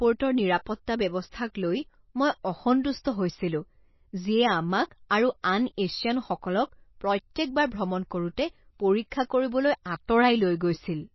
নিৰাপত্তা ব্যৱস্থাক লৈ মই অসন্তুষ্ট হৈছিলোঁ যিয়ে আমাক আৰু আন এছিয়ানসকলক প্ৰত্যেকবাৰ ভ্ৰমণ কৰোঁতে পৰীক্ষা কৰিবলৈ আঁতৰাই লৈ গৈছিল।